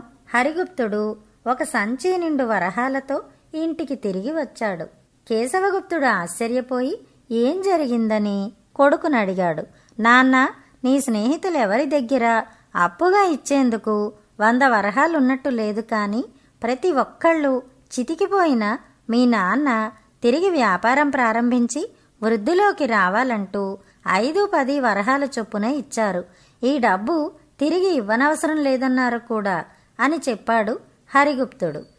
హరిగుప్తుడు ఒక సంచి నిండు వరహాలతో ఇంటికి తిరిగి వచ్చాడు కేశవగుప్తుడు ఆశ్చర్యపోయి ఏం జరిగిందని కొడుకును అడిగాడు నాన్న నీ స్నేహితులు ఎవరి దగ్గర అప్పుగా ఇచ్చేందుకు వంద వరహాలు ఉన్నట్టు లేదు కానీ ప్రతి ఒక్కళ్ళు చితికిపోయిన మీ నాన్న తిరిగి వ్యాపారం ప్రారంభించి వృద్ధిలోకి రావాలంటూ ఐదు పది వరహాల చొప్పున ఇచ్చారు ఈ డబ్బు తిరిగి ఇవ్వనవసరం లేదన్నారు కూడా అని చెప్పాడు హరిగుప్తుడు